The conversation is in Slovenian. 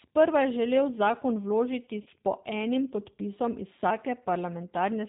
Sprva je želel zakon vložiti s po enim podpisom iz vsake parlamentarne